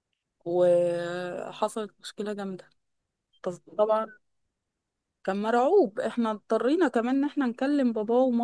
وحصلت مشكلة جامدة طز- طبعا كان مرعوب احنا اضطرينا كمان ان احنا نكلم باباه